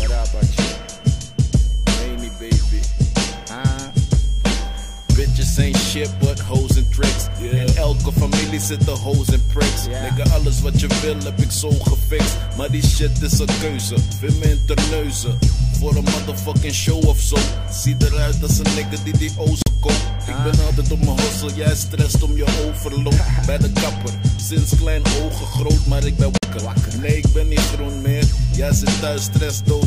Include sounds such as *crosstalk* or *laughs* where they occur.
What up, Archie? Amy, baby. Ah. Bitches ain't shit, but hoes and tricks. Yeah. In elke familie zitten hoes en pricks. Yeah. Nigga, alles wat je wil heb ik zo gefixt. Maar die shit is een keuze, Vind me in voor een motherfucking show of zo. Ziet eruit als een nigger die die O's verkoopt. Ik ben altijd op mijn hustle, jij stresst om je overloop. *laughs* Bij de kapper, sinds klein ogen groot, maar ik ben wakker. Nee, ik ben niet groen meer. Jij zit thuis, stress dood,